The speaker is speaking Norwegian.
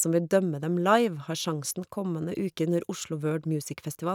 som vil dømme dem live, har sjansen kommende uke under Oslo World Music Festival.